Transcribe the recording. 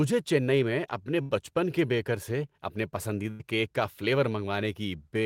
مجھے چنئی میں اپنے بچپن کے بیکر سے اپنے پسندیدہ کیک کا فلیور منگوانے کی بے